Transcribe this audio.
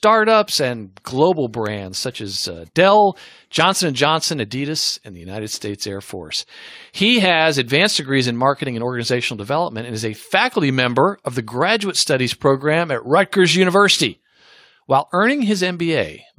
startups and global brands such as uh, Dell, Johnson & Johnson, Adidas, and the United States Air Force. He has advanced degrees in marketing and organizational development and is a faculty member of the Graduate Studies program at Rutgers University. While earning his MBA,